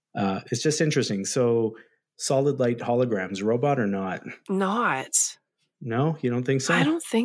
Huh. Uh, it's just interesting. So, solid light holograms, robot or not? Not. No, you don't think so? I don't think